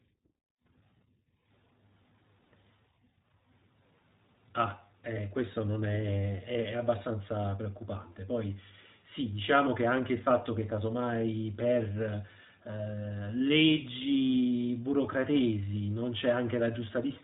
Ah, eh, questo non è, è- è abbastanza preoccupante. Poi sì, diciamo che anche il fatto che casomai per eh, leggi burocratesi non c'è anche la giusta